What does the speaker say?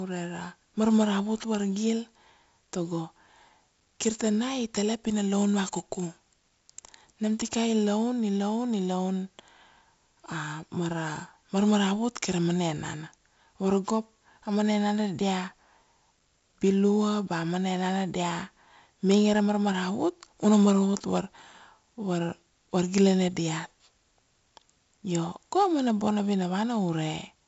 ure ra mar maravut vargil, togo kir tanai i tele pi na loun vakuku, nam tikai i loun, i loun, i loun mara marmaravut keira mana ainana, vorogop amana ainana dia bilua, ba amana ainana dia manga ra marmaravut, una maravut var var- vargilene diat io go amana bona vinana ure.